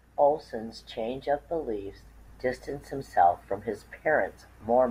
Olson's change of beliefs distanced himself from his parents' Mormon